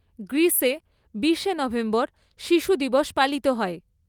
গ্রীসে বিশে নভেম্বর শিশু দিবস পালিত হয়।